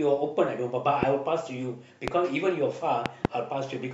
you're open I don't want bye bye I will pass to you because even you're far ah I'll pass you because